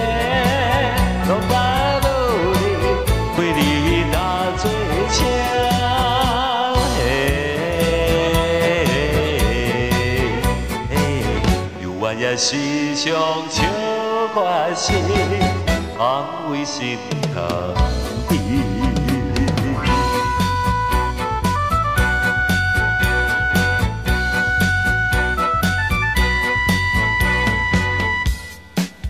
世上笑我痴，安慰心疼你。